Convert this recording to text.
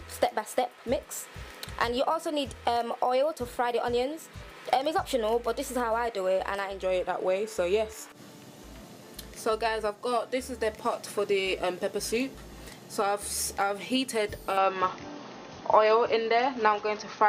step by step mix and you also need um, oil to fry the onions um, it's optional but this is how I do it and I enjoy it that way so yes so guys I've got this is the pot for the um, pepper soup so I've, I've heated um, oil in there. Now I'm going to fry